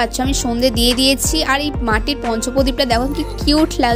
পাচ্ছ আমি সন্ধে দিয়ে দিয়েছি আর এই মাটির পঞ্চপ্রদীপটা দেখো কি কিউট লাগছে